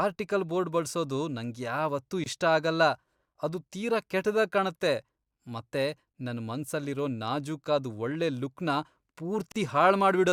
Particle board ಬಳ್ಸೋದು ನಂಗ್ಯಾವತ್ತೂ ಇಷ್ಟ ಆಗಲ್ಲ. ಅದು ತೀರಾ ಕೆಟ್ದಾಗ್ ಕಾಣತ್ತೆ ಮತ್ತೆ ನನ್ ಮನ್ಸಲ್ಲಿರೋ ನಾಜೂಕಾದ್ ಒಳ್ಳೆ ಲುಕ್ನ ಪೂರ್ತಿ ಹಾಳ್ ಮಾಡ್ಬಿಡತ್ತೆ.